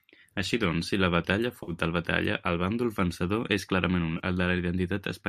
Així doncs, si la Batalla fou tal batalla, el bàndol vencedor és clarament un: el de la identitat